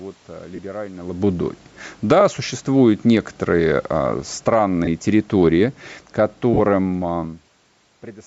вот либеральной лабудой. Да, существуют некоторые а, странные территории, которым а,